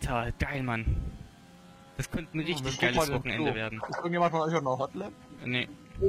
geil, Mann. Das könnte ein oh, richtig oh, geiles Wochenende Klo. werden. Ist irgendjemand von euch noch Hotlap? Nee.